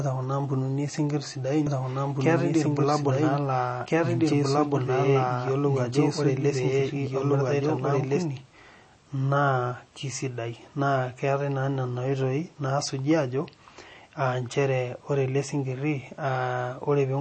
enaampuni sinkir sidain keetae irbulabul na ninche isuj piyiolou ajo ore ele sinkiri omiiritae enaampuni na kesidai ore pingir